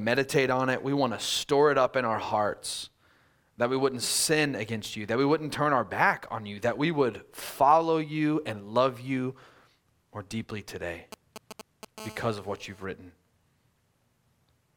meditate on it, we want to store it up in our hearts that we wouldn't sin against you, that we wouldn't turn our back on you, that we would follow you and love you more deeply today because of what you've written.